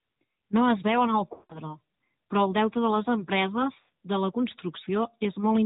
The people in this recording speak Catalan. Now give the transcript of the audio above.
No es veu en el quadre, però el deute de les empreses de la construcció és molt